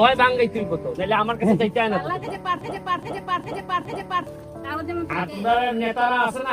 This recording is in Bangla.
ভয় ভাঙ্গাই তুই কত নাহলে আমার কাছে চাইতে হ্যাঁ। তোমার নেতারা আছে না